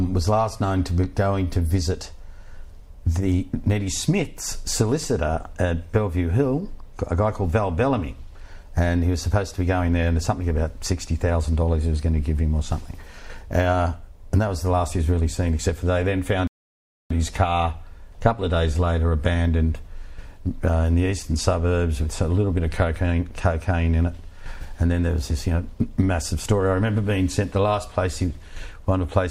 was last known to be going to visit the Neddy Smith's solicitor at Bellevue Hill, a guy called Val Bellamy, and he was supposed to be going there, and there's something about sixty thousand dollars he was going to give him or something. Uh, and that was the last he was really seen, except for they then found his car a couple of days later abandoned uh, in the eastern suburbs with a little bit of cocaine, cocaine in it. And then there was this you know, massive story. I remember being sent the last place, he, one of the places